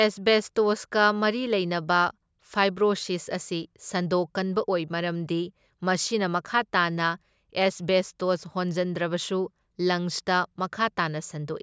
ꯑꯦꯁꯕꯦꯁꯇꯣꯁꯀ ꯃꯔꯤ ꯂꯩꯅꯕ ꯐꯥꯏꯕ꯭ꯔꯣꯁꯤꯁ ꯑꯁꯤ ꯁꯟꯗꯣꯛꯀꯟꯕ ꯑꯣꯏ ꯃꯔꯝꯗꯤ ꯃꯁꯤꯅ ꯃꯈꯥ ꯇꯥꯅ ꯑꯦꯁꯕꯦꯁꯇꯣꯁ ꯍꯣꯟꯖꯟꯗ꯭ꯔꯕꯁꯨ ꯂꯪꯁꯇ ꯃꯈꯥ ꯇꯥꯅ ꯁꯟꯗꯣꯛꯢ꯫